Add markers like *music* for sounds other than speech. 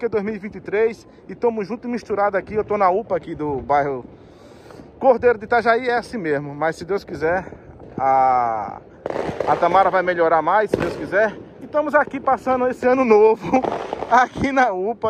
que 2023. E tamo junto e misturado aqui. Eu tô na UPA aqui do bairro Cordeiro de Itajaí é assim mesmo, mas se Deus quiser, a, a Tamara vai melhorar mais, se Deus quiser. E estamos aqui passando esse ano novo, *laughs* aqui na UPA,